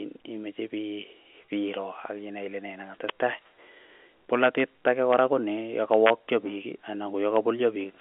imeche ipi pi roo akinai ile ne nakatestai, polatet ake kora kone yakawokcho piik anan ko ya kapolyo piik ing'